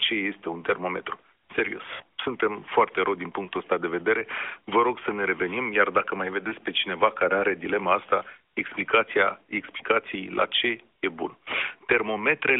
ce este un termometru. Serios, suntem foarte rău din punctul ăsta de vedere. Vă rog să ne revenim, iar dacă mai vedeți pe cineva care are dilema asta, explicația, explicații la ce e bun. Termometrele